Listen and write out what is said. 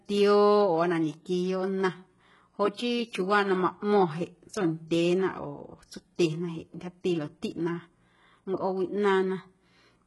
ndaatioo oo aa na ñetquiiyoꞌ nnaⁿ joꞌ chii chiuwaa na maꞌmo̱ⁿ jeꞌ tsondyeena oo tsotyena jeꞌ ntyjati luaꞌtiꞌ na nncꞌoowiꞌnaaⁿna